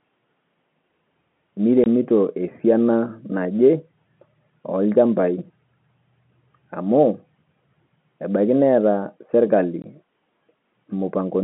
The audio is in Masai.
niremito esiana naje oolchambai amu ebaiki neeta serkali mupangoni